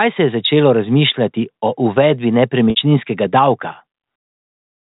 se je začelo razmišljati o uvedbi nepremičninskega davka?